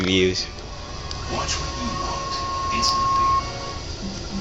reviews? Watch what you want. It's